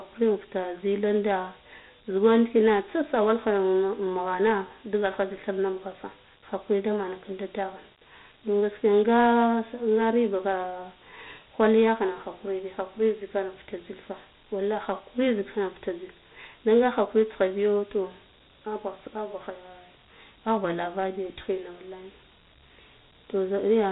hakuri in fita zilanda zugwan ndikina tsitsa kha in mughana digalkha thirna mughaka fa hakuri da man kinda dighana dun gaskiya nga nga riba ka kwal yakhane hakuri bi hakuri zikan fitu zila fa wallahi hakuri zikan fita zil ndi nga hakurits kho bajo to abe abe abe lova biya tighin wallahi to za niya